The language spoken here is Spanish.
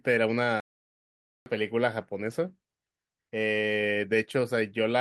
era una, película japonesa. Eh, de hecho, o sea, yo la